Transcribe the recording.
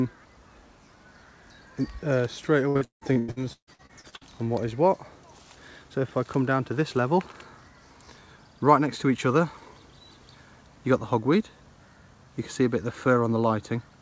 uh, straightaway distinctions on what is what so if I come down to this level right next to each other you got the hogweed you can see a bit of the fur on the lighting